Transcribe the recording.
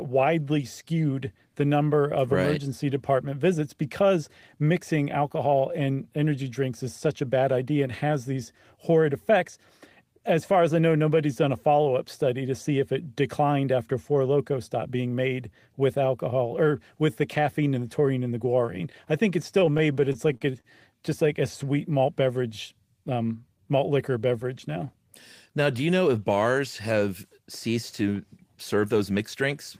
widely skewed the number of right. emergency department visits because mixing alcohol and energy drinks is such a bad idea and has these horrid effects as far as I know, nobody's done a follow up study to see if it declined after Four Loco stopped being made with alcohol or with the caffeine and the taurine and the guarine. I think it's still made, but it's like a just like a sweet malt beverage, um, malt liquor beverage now. Now, do you know if bars have ceased to serve those mixed drinks